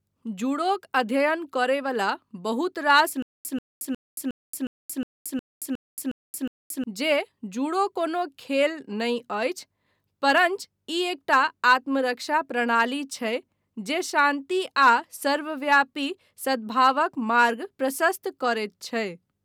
जूडोक अध्ययन करयवला बहुत रास जे जूडो कोनो खेल नहि अछि परञ्च ई एकटा आत्मरक्षा प्रणाली छै जे शान्ति आ सर्वव्यापी सद्भावक मार्ग प्रशस्त करैत छै।